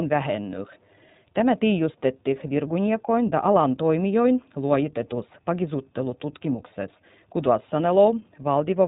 on vähennyh. Tämä tiijustetti virguniekoin da alan toimijoin luojitetus pagisuttelututkimuksessa, kuduas sanelou valdivovaroin